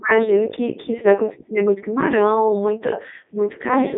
imagino que, que você vai conseguir ver muito camarão, muita, muito caju,